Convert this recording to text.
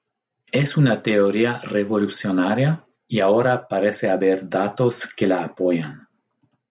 Es una teoría revolucionaria y ahora parece haber datos que la apoyan.